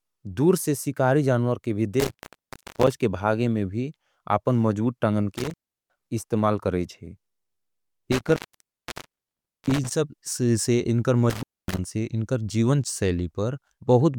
दूर से सिकारी जानवर के भी के भागे में भी आपन मजबूत टाँगन इस्तेमाल करेच्छे इनकर से इनकर जीवन शैली पर बहुत